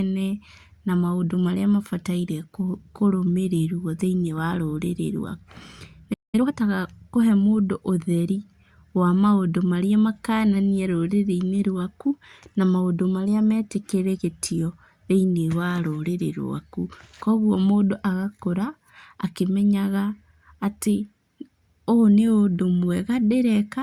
tene, na maũndũ marĩa mabataire kũrũmĩrĩrwo thĩiniĩ wa rũrĩrĩ rwaku, nĩ rũhotaga kũhe mũndũ ũtheri wa maũndũ marĩa makananie rũrĩrĩ-inĩ rwaku ,na maũndũ marĩa metĩkĩrĩtio thĩiniĩ wa rũrĩrĩ rwaku, kũguo mũndũ agakũra, akĩmenyaga atĩ ,ũũ nĩ ũndũ mwega ndĩreka